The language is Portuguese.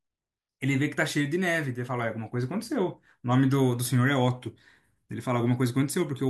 ele vê que tá cheio de neve. Ele fala, "Ah, alguma coisa aconteceu. O nome do, do senhor é Otto. Ele fala, alguma coisa aconteceu, porque o